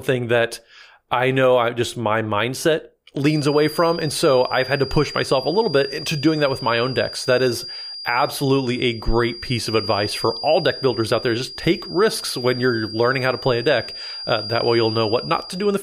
thing that I know I just my mindset leans away from. And so I've had to push myself a little bit into doing that with my own decks. That is absolutely a great piece of advice for all deck builders out there. Just take risks when you're learning how to play a deck. Uh, that way you'll know what not to do in the